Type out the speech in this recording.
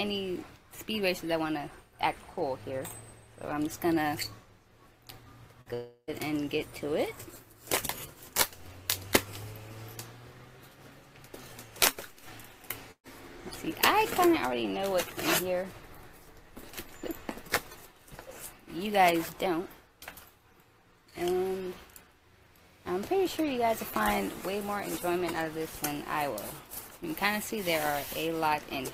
any speed races that want to act cool here. So I'm just going to go and get to it. See, I kind of already know what's in here. You guys don't. And I'm pretty sure you guys will find way more enjoyment out of this than I will. You can kind of see there are a lot in